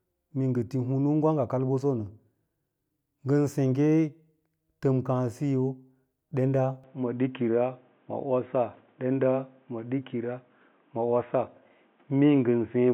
mee ngə ti hunu gwang. a kalbosonə ngən sengge təm kásiyo ɗenda, ma ɗikira, ma osa ɗenda ma ɗikira ma osa mee ngən séé